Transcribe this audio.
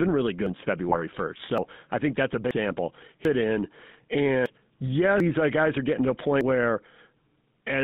been really good since February 1st. So I think that's a big sample. He'll fit in. And yes, these uh, guys are getting to a point where,